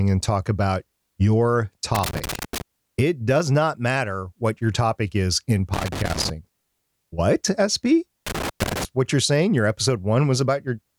and talk about your topic. It does not matter what your topic is in podcasting. What, SP? That's what you're saying? Your episode one was about your